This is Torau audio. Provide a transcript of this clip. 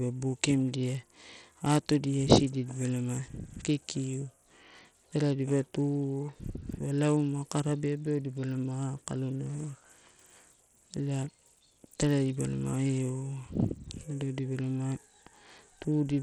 bukiuwa. Atudia isidia dipalama kikiu, italai dipa tu dipa lauma kara beabeau elipa lama akao nalo. Ela italai dipalama iou